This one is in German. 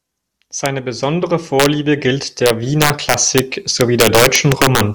Seine besondere Vorliebe gilt der Wiener Klassik sowie der deutschen